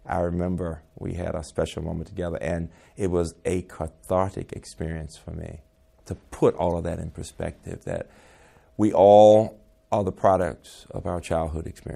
I remember we had a special moment together, and it was a cathartic experience for me to put all of that in perspective that we all are the products of our childhood